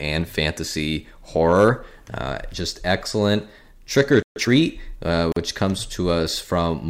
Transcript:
and fantasy horror. Uh, just excellent. Trick or Treat, uh, which comes to us from